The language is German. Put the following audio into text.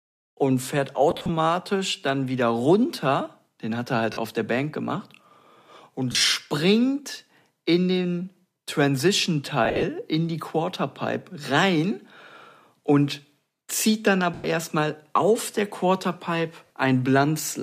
und fährt automatisch dann wieder runter. Den hat er halt auf der Bank gemacht und springt in den Transition-Teil, in die Quarterpipe rein und zieht dann aber erstmal auf der Quarterpipe ein Blunt-Slide.